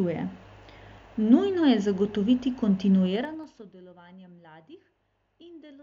'Nujno je zagotoviti kontinuirano sodelovanje mladih in